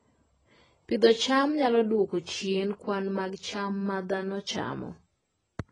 Pidho cham nyalo dwoko chien kwan mag cham ma dhano chamo